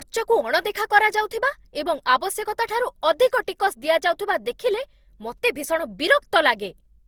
ଖର୍ଚ୍ଚକୁ ଅଣଦେଖା କରାଯାଉଥିବା ଏବଂ ଆବଶ୍ୟକତାଠାରୁ ଅଧିକ ଟିକସ୍ ଦିଆଯାଉଥିବା ଦେଖିଲେ ମୋତେ ଭୀଷଣ ବିରକ୍ତ ଲାଗେ।